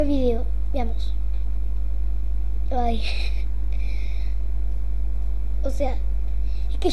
video. Veamos. Ay. O sea, es que